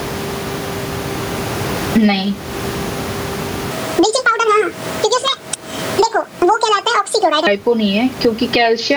नहीं bleaching powder हाँ हाँ। क्योंकि उसमें देखो वो कहलाता है ऑक्सीक्लोराइड हाइपो नहीं है क्योंकि कैल्शियम